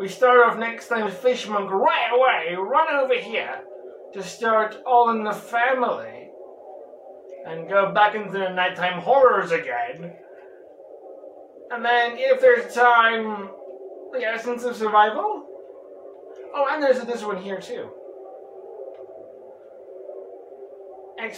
We start off next time with Fish Monk right away, run over here to start All in the Family and go back into the nighttime horrors again. And then, if there's time, the essence of survival. Oh, and there's this one here too.